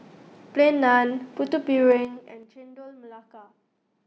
Plain Naan Putu Piring and Chendol Melaka